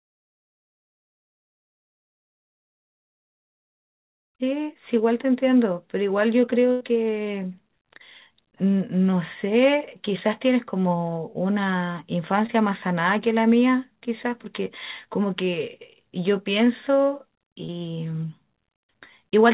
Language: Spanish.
Sí, sí, igual te entiendo, pero igual yo creo que, n- no sé, quizás tienes como una infancia más sanada que la mía, quizás, porque como que yo pienso y mm, igual